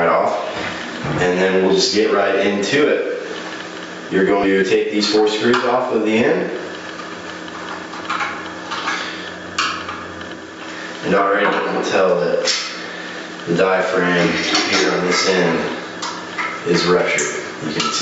off. And then we'll just get right into it. You're going to take these four screws off of the end And already you can tell that the diaphragm here on this end is ruptured. You can see